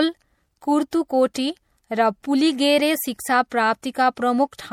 कुर्तुकोटी र पुलिगेरे शिक्षाप्राप्तिका प्रमुख